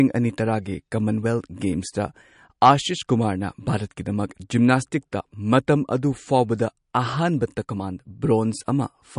ꯑꯅꯤ ꯇꯔꯥꯒꯤ ꯀꯃꯟꯋꯦꯜꯊ ꯒꯦꯝꯁꯇ, ꯑꯥꯁꯤꯁ ꯀꯨꯃꯥꯔꯅ ꯚꯥꯔꯠꯀꯤꯗꯃꯛ ꯖꯤꯝꯅꯥꯁꯇꯤꯛꯇ ꯃꯇꯝ ꯑꯗꯨ ꯐꯥꯎꯕꯗ ꯑꯍꯥꯟꯕ ꯇꯀꯃꯥꯟ, ꯕ꯭ꯔꯣꯟꯖ ꯑꯃꯥ